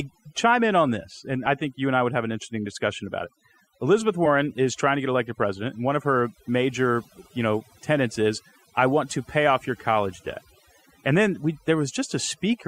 chime in on this. And I think you and I would have an interesting discussion about it. Elizabeth Warren is trying to get elected president. And one of her major, you know, tenets is I want to pay off your college debt. And then we there was just a speaker